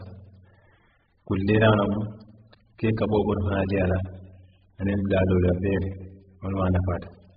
kuŋ liiraŋo nemu, ka i kaboo koto fanaŋ lii a la, aniŋ dulaa doolu a bee wo lemu a nafaa ti